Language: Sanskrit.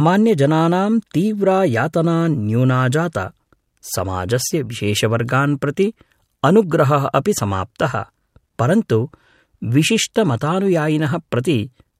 सामान्यजनानां तीव्रा यातना न्यूना जाता, समाजस्य विशेषवर्गान् प्रति अनुग्रहः अपि समाप्तः, परन्तु विशिष्टमतानुयायिनः प्रति